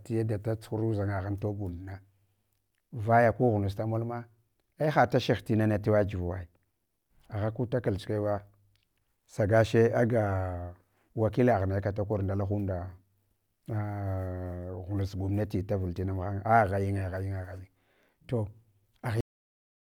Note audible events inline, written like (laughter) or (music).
yada da tsohun udʒanga antobundana, vaya ku ghumaras tamolne, ai hatashih linna tewagivu al. Agha ku taked sukwagha, shagasheyau aga (unintelligible) nakaghne aka da kor nda lalunda, na ghumus gwamnati davul tina mahanye, a aghayinye, aghayinye, aghayinye. To aghayinye